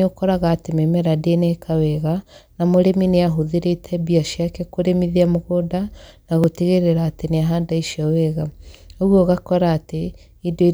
ũkoraga atĩ mĩmera ndĩneka wega, na mũrĩmi nĩ ahũthĩrĩte mbia ciake kũrĩmithia mũgũnda, na gũtigĩrĩra atĩ nĩ ahanda icio wega. Ũguo ũgakora atĩ, indo